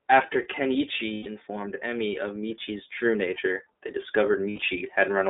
After Ken'ichi informed Emmy of Michi's true nature, they discovered Michi had run